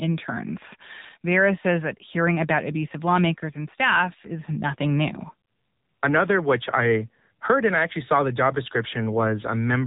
Interns. Vera says that hearing about abusive lawmakers and staff is nothing new. Another, which I heard and I actually saw the job description, was a member